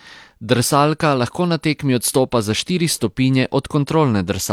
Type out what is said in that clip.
Drsalka lahko na tekmi odstopa za štiri stopinje od kontrolne